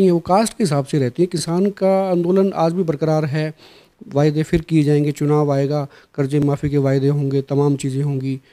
हैं वो कास्ट के हिसाब से रहती हैं किसान का आंदोलन आज भी बरकरार है वायदे फिर किए जाएंगे चुनाव आएगा कर्जे माफ़ी के वायदे होंगे तमाम चीज़ें होंगी